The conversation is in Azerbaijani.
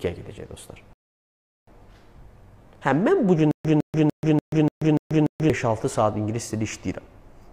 gedəcək dostlar. Hə, mən bu günləri 5-6 saat ingilis dili işləyirəm.